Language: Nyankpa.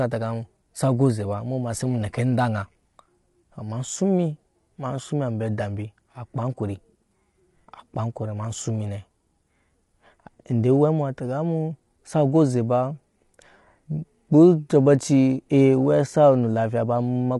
sa teke mu sa go ce ba se neke eni ede aŋa ema suŋ mi ma suŋ emi mbe ada mbi akpaa ankuri akpaa ankuri ema suŋ mi ne ende owɛ mu a teke mu sa go eze ba kpaa otabaci ee owɛ sa weni lafiya nu makpu